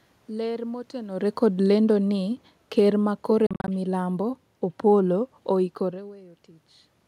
ler motenore kod lendo ni ker mar Kore ma milambo Opollo oikore weyo tich